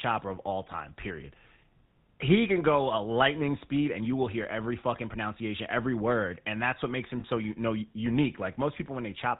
chopper of all time. Period. He can go a lightning speed, and you will hear every fucking pronunciation, every word, and that's what makes him so you know unique. Like most people, when they chop,